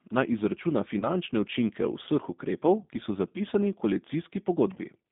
naj izračuna finančne učinke vseh ukrepov, ki so zapisani v koalicijski pogodbi.